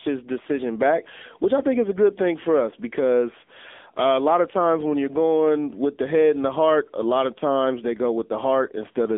his decision back, which I think is a good thing for us because uh, a lot of times when you're going with the head and the heart, a lot of times they go with the heart instead of